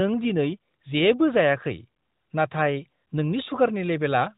नों दिनै जेबो जायाखै, नाथाय नोंनि सुगारनि लेबेलआ